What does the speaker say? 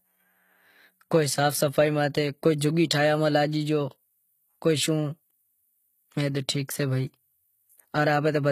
کوئی صاف صفائی ماتھے کوئی جھگی ٹھائیا میں لاگی گیو کوئی شوں کوئی